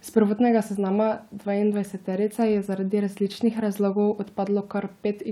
S prvotnega seznama dvaindvajseterice je zaradi različnih razlogov odpadlo kar pet